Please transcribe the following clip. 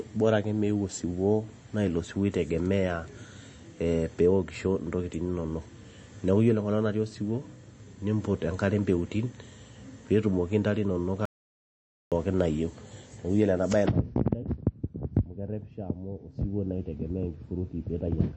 bora ake meu osiwuo naa ilo siwuo itegemeya ee peewokisho intokitin inonok neeku yiolo enkolong natii osiwuo nimput enkare mpeutin peetumoki intare inook pooki nayieu neeku yiolo ena baye naa kisidai amu osiwuo naa itegemea enkifuruti piitayu